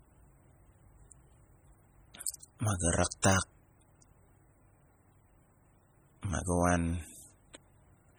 ma ga raktak ma ga wan